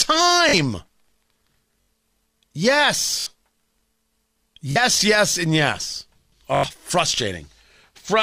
time. Yes. Yes, yes, and yes. Oh, frustrating.